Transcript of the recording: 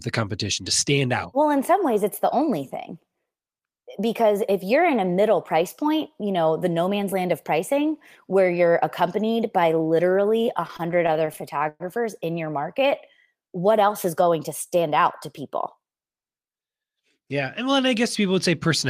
the competition to stand out. Well, in some ways, it's the only thing because if you're in a middle price point, you know the no man's land of pricing, where you're accompanied by literally a hundred other photographers in your market. What else is going to stand out to people? Yeah, and well, and I guess people would say